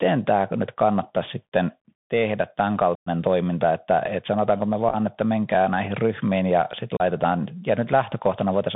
tämä nyt kannattaa sitten tehdä tämän kaltainen toiminta, että, että sanotaanko me vaan, että menkää näihin ryhmiin ja sitten laitetaan, ja nyt lähtökohtana voitaisiin